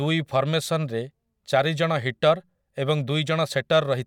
ଦୁଇ ଫର୍ମେସନ୍‌ରେ ଚାରି ଜଣ ହିଟର୍ ଏବଂ ଦୁଇ ଜଣ ସେଟର୍